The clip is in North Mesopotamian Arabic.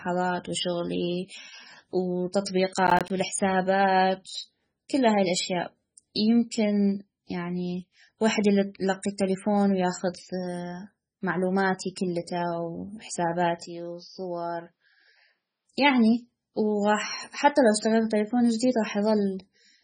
والملاحظات وشغلي وتطبيقات والحسابات كلا هاي الأشياء يمكن يعني ويحد يلقي التلفون وياخذ <> معلوماتي كلتا وحساباتي وصور يعني و غاح... حتى لو اشتغيتو تلفون جديد غاح يظل